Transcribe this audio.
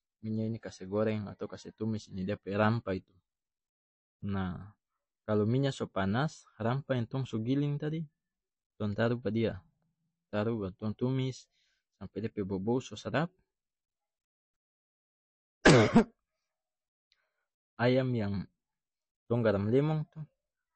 minya ini kase goreng atau kase tumis di dia pe rampah itu nah kalu minya so panas rampah yang tong so giling tadi tong taru pa dia taru baru tong tumis sampe dia pe bobou so sadap ayam yang tong garam lemong tu